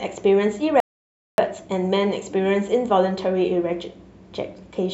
experience irregular periods and men experience involuntary